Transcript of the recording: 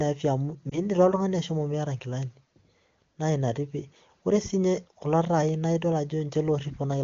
midim oltungani ashomo miata nkilani ore si kulo tai na ninche orip kuna